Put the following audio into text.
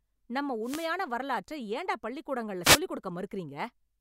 நம்ம உண்மையான வரலாற்ற ஏன்டா பள்ளிக்கூடங்கள்ல சொல்லிக் குடுக்க மறுக்குறீங்க?